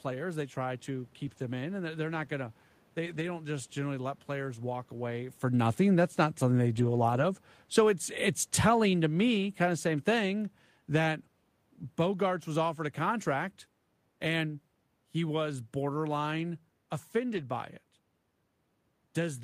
players, they try to keep them in, and they're not going to they they don't just generally let players walk away for nothing. That's not something they do a lot of. So it's it's telling to me, kind of same thing that Bogaerts was offered a contract and he was borderline offended by it. Does